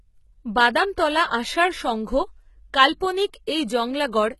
বাদামতলা আষাঢ় সঙ্ঘ, কাল্পনিক এই জংলাগড়,